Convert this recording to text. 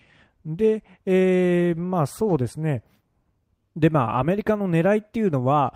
で、えー、まあそうですね。で、まあ、アメリカの狙いっていうのは、